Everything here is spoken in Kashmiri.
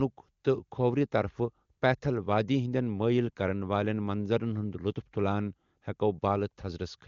وَنُک تہٕ کھوورِ طرفہٕ پَیتھل وادی ہِنٛدین مٲیِل کَرن والیٚن منظرن ہُنٛد لُطُف تُلان ہیٚکو بالہٕ تھزرس